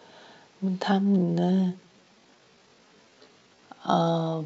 time none